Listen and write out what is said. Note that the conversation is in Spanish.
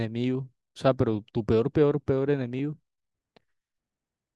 enemigo, o sea, pero tu peor, peor, peor enemigo,